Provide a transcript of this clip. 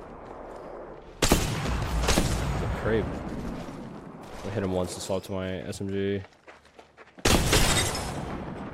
Crave. I hit him once to swap to my SMG.